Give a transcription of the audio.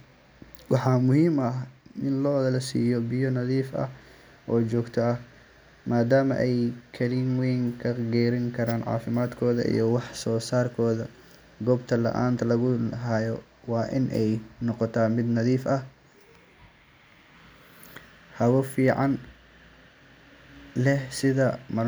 Waxaa muhiim ah in lo’da la siiyo biyo nadiif ah oo joogto ah maadaama ay kaalin weyn ka ciyaaraan caafimaadkooda iyo wax soo saarkooda. Goobta lo’da lagu hayo waa in ay noqotaa mid nadiif ah, hawo fiican leh, isla